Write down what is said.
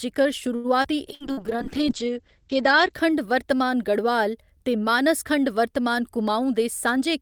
जिकर शुरुआती हिंदू ग्रंथें च केदारखंड वर्तमान गढ़वाल ते मानसखंड वर्तमान कुमाऊँ दे सांझे